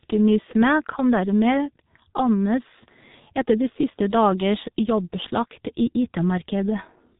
IT-optimisme kan dermed anes, etter de siste dagers jobbslakt i IT-markedet.